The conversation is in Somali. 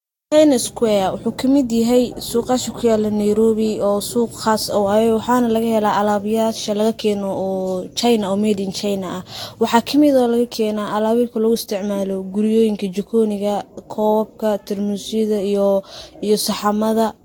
china square wuxu kamid yaxay suqasha kuyalo Nairobi, oo siq qaas ah oo ayaga, waxana lagaxelaa alabyasha lagakeno china oo made in china ah, waxa kamid ah oo lagakena alaboyinka laguisticmalo guriyoyinka, jikoyinga, kobabka, tarmusyada iyo saxamada ban,